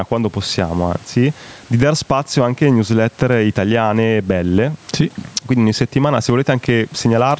quando possiamo anzi, di dar spazio anche alle newsletter italiane belle. Sì. Quindi ogni settimana, se volete anche segnalarcele,